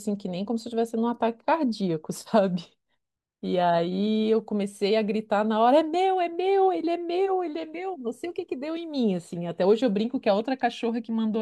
assim, que nem como se eu estivesse num ataque cardíaco, sabe? E aí eu comecei a gritar na hora, é meu, é meu, ele é meu, ele é meu. Não sei o que que deu em mim, assim. Até hoje eu brinco que é a outra cachorra que mandou